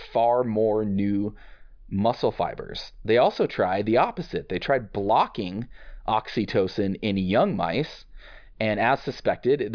far more new muscle fibers. They also tried the opposite. They tried blocking oxytocin in young mice, and as suspected,